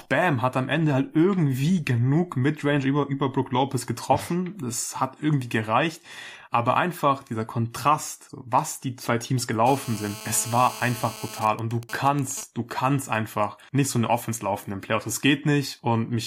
Bam hat am Ende halt irgendwie genug Midrange über, über Brook Lopez getroffen. Das hat irgendwie gereicht. Aber einfach dieser Kontrast, was die zwei Teams gelaufen sind, es war einfach brutal. Und du kannst, du kannst einfach nicht so eine Offense laufen im Playoffs. Das geht nicht. Und mich